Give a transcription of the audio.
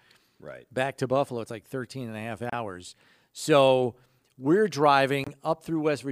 right back to Buffalo. It's like 13 and a half hours. So we're driving up through West